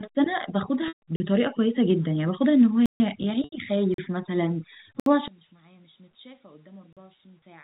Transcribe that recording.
بس انا باخدها بطريقه كويسه جدا يعني باخدها ان هو يا يا عيني خايف مثلا هو عشان مش معايا مش متشافه قدامه 24 ساعه